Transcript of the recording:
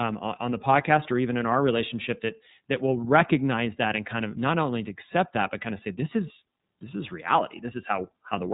um, on the podcast or even in our relationship that that will recognize that and kind of not only to accept that, but kind of say this is this is reality. This is how how the